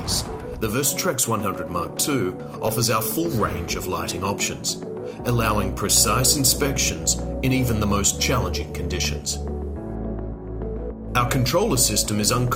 the Versatrax 100 Mark II offers our full range of lighting options, allowing precise inspections in even the most challenging conditions. Our controller system is